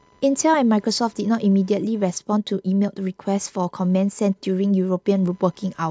Intel and Microsoft did not immediately respond to emailed requests for comment sent during European working